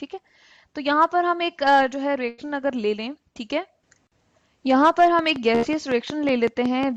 ठीक है तो यहाँ पर हम एक जो है रिएक्शन अगर ले लें ठीक है यहाँ पर हम एक गैसियस रिएक्शन ले लेते हैं जिसमें